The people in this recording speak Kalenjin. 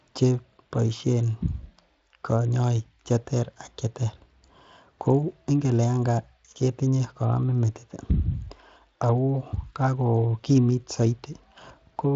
che boishen konyoik cheter ak cheter kouu ingele ketinye koomin metit ak ko kakokimit soiti ko